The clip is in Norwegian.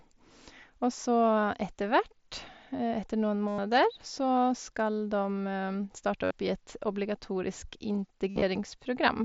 Og så etter hvert, etter noen måneder, så skal dem starte opp i et obligatorisk integreringsprogram.